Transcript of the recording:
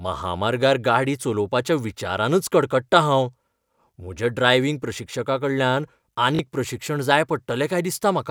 म्हामार्गार गाडी चलोवपाच्या विचारानच कडकडटां हांव, म्हज्या ड्रायव्हिंग प्रशिक्षकाकडल्यान आनीक प्रशिक्षण जाय पडटलें काय दिसता म्हाका.